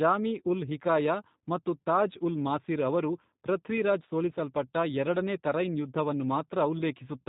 ಜಾಮಿ ಉಲ್ ಹಿಕಾಯಾ ಮತ್ತು ತಾಜ್ ಉಲ್ ಮಾಸಿರ್ ಅವರು, ಪೃಥ್ವಿರಾಜ್ ಸೋಲಿಸಲ್ಪಟ್ಟ ಎರಡನೇ ತರೈನ್ ಯುದ್ಧವನ್ನು ಮಾತ್ರ ಉಲ್ಲೇಖಿಸುತ್ತಾರೆ.